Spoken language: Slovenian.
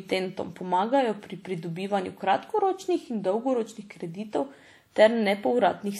komitentom pomagajo pri pridobivanju kratkoročnih in dolgoročnih kreditov ter nepovratnih